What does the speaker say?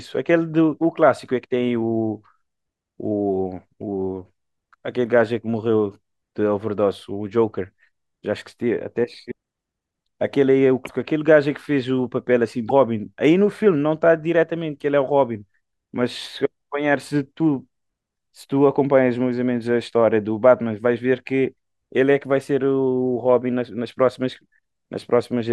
isso. Aquele do o clássico é que tem o, o, o aquele gajo é que morreu de overdose, o Joker. Já esqueci, até esqueci. Aquele aí é o clássico. Aquele gajo é que fez o papel assim do Robin. Aí no filme não está diretamente que ele é o Robin, mas se acompanhar-se tu se tu acompanhas mais ou menos a história do Batman, vais ver que ele é que vai ser o Robin nas, nas próximas, nas próximas